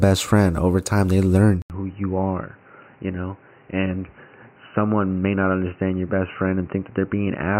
best friend. Over time, they learn who you are, you know, and someone may not understand your best friend and think that they're being